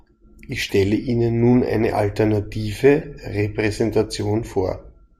Ich stelle Ihnen nun eine alternative Repräsentation vor.